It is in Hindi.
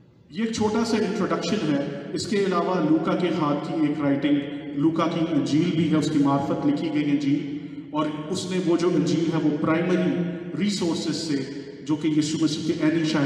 ये एक छोटा सा इंट्रोडक्शन है इसके अलावा लूका के हाथ की एक राइटिंग लूका की अंजील भी है उसकी मार्फत लिखी गई अंजील और उसने वो जो अंजील है वो प्राइमरी रिसोर्स से जो कि यीशु मसीह के एनी